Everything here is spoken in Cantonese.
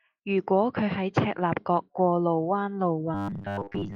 如果佢喺赤鱲角過路灣路搵唔到便